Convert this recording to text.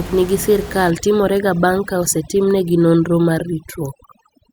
mtokni gi sirkal timore ga bang ka osetimnegi nonro mar ritruok.